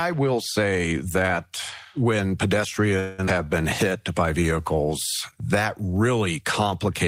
I will say that when pedestrians have been hit by vehicles, that really complicates